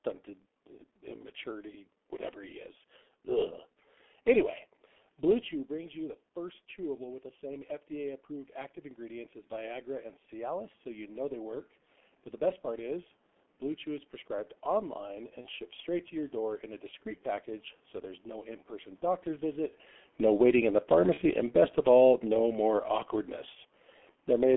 stunted uh, immaturity, whatever he is. Ugh. Anyway, Blue Chew brings you the first chewable with the same FDA approved active ingredients as Viagra and Cialis, so you know they work. But the best part is, Blue Chew is prescribed online and shipped straight to your door in a discreet package, so there's no in person doctor's visit, no waiting in the pharmacy, and best of all, no more awkwardness. They're made